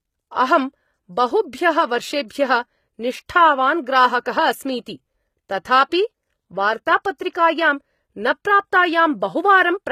अहं बहुभ्यः वर्षेभ्यः निष्ठावान् ग्राहकः अस्मीति, तथापि वार्तापत्रिकायां न प्राप्तायां बहुवारं